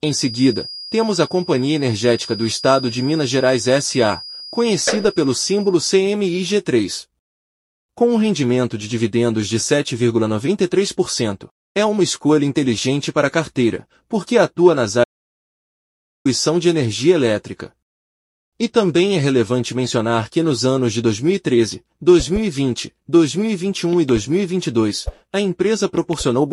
Em seguida, temos a Companhia Energética do Estado de Minas Gerais SA, conhecida pelo símbolo CMIG3 com um rendimento de dividendos de 7,93%. É uma escolha inteligente para a carteira, porque atua nas áreas distribuição de energia elétrica. E também é relevante mencionar que nos anos de 2013, 2020, 2021 e 2022, a empresa proporcionou